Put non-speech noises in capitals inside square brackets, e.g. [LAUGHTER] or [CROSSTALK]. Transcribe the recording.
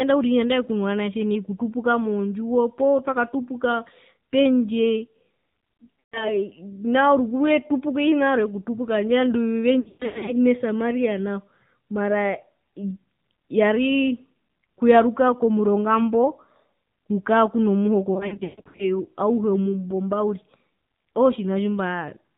nandae kuno vanatje okutupuka mondjiwo poo twakatupuka pendje [HESITATION] nao rukuru eetupuka ovina vyarwe okutupuka handje ovandu vendjisana agnes samaria mara yarii okuyaruka komuronga mbo okukaa kunomuhoko wandje auhe auhe omumbomba uri ootjina tjimbaa